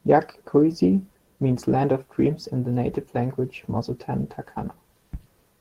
'Jacj Cuisi' means 'Land of Dreams' in the native language Mosetan Tacana.